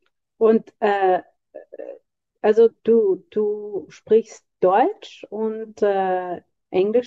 Und äh, also du, du sprichst Deutsch und äh, Englisch,